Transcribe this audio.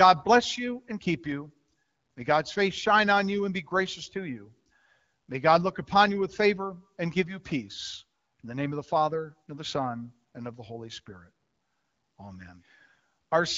God bless you and keep you. May God's face shine on you and be gracious to you. May God look upon you with favor and give you peace. In the name of the Father, and of the Son, and of the Holy Spirit. Amen. Our